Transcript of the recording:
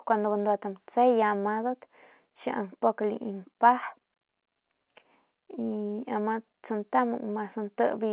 bandu t matse ya amadat xiaung pik lai mpa y santa mu mas nti bi